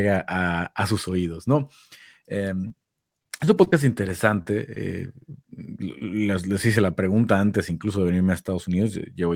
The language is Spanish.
llega a, sus oídos, ¿no? Em, es un podcast interesante. Eh, les, les, hice la pregunta antes incluso de venirme a Estados Unidos. Llevo